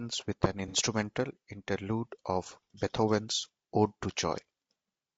with an instrumental interlude of Beethoven's "Ode to Joy".